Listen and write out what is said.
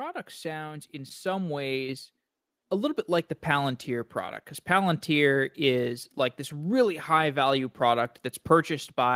product sounds in some ways a little bit like the Palantir product because Palantir is like this really high value product that's purchased by